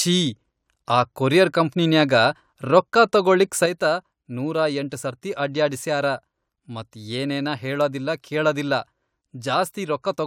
ಛೀ, ಆ ಕೊರಿಯರ್ ಕಂಪ್ನಿನ್ಯಾಗ ರೊಕ್ಕಾ ತೊಗೊಳಿಕ್ ಸೈತ ನೂರಾಯಂಟ್ ಸರ್ತಿ ಅಡ್ಯಾಡಸ್ಯಾರ, ಮತ್ ಏನೇನ ಹೇಳದಿಲ್ಲಾ ಕೇಳದಿಲ್ಲಾ ಜಾಸ್ತಿ ರೊಕ್ಕಾ